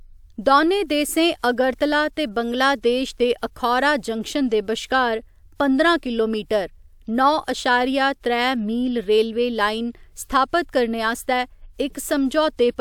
दौनें देसें अगरतला ते बंगलादेश दे अखौरा जंक्शन दे बश्कार पंदरां किलोमीटर, नौ अशारिया त्रै मील रेलवे लाइन स्थापत करने आस्तै इक समझौते